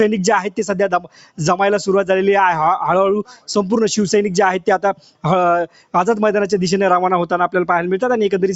जे आहेत ते सध्या दम जमायला सुरुवात झालेली आहे हळूहळू संपूर्ण शिवसैनिक जे आहेत ते आता आझाद मैदानाच्या दिशेने रवाना होताना आपल्याला पाहायला मिळतात आणि एकंदरीत